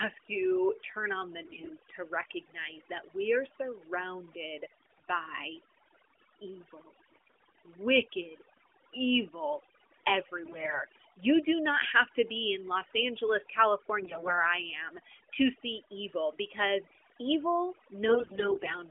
have to turn on the news to recognize that we are surrounded by evil, wicked, evil everywhere. You do not have to be in Los Angeles, California, where I am, to see evil because evil knows no